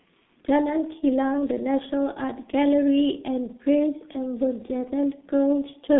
Jalan Kilang The National Art Gallery and Praise Evangelical